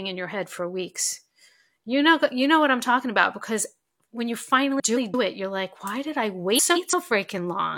in your head for weeks. You know you know what I'm talking about because when you finally do it, you're like, "Why did I wait so freaking long?"